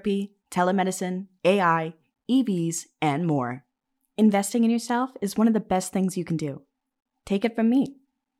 therapy, telemedicine, AI, EVs, and more. Investing in yourself is one of the best things you can do. Take it from me.